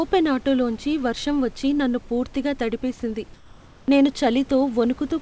open auto లోంచి వర్షం వచ్చి నన్ను పూర్తిగా తడిపేసింది, నేను చలితో వణుకుతూ